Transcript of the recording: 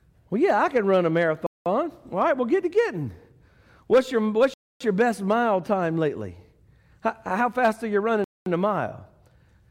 Well, yeah, I can run a marathon. All right, well, get to getting. What's your, what's your best mile time lately? How, how fast are you running a mile?